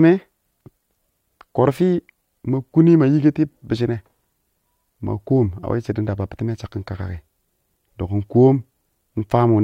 kɔrfi ma kuni ma yɛkɛti bishinɛ ma kɔm a wɪ shidɔ ba biti mɛ chakkin kaka kɛ dɔkin kɔm ɪng fam wuni